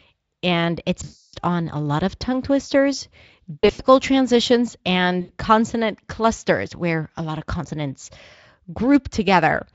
And it's on a lot of tongue twisters, difficult transitions, and consonant clusters where a lot of consonants group together.